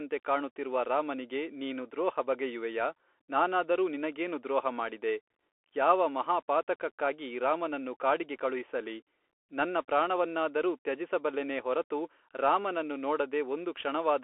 ಕಾಣುತ್ತಿರುವ ರಾಮನಿಗೆ ನೀನು ದ್ರೋಹ ಬಗೆಯುವೆಯಾ ನಾನಾದರೂ ನಿನಗೇನು ದ್ರೋಹಮಾಡಿದೆ, ಯಾವ ಮಹಾ ಪಾತಕಕ್ಕಾಗಿ ರಾಮನನ್ನು ಕಾಡಿಗೆ ಕಳುಹಿಸಲಿ, ನನ್ನ ಪ್ರಾಣವನ್ನಾದರೂ ತ್ಯಜಿಸಬಲ್ಲೆನೇ ಹೊರತು ರಾಮನನ್ನು ನೋಡದೆ ಒಂದು ಕ್ಷಣವಾದರೂ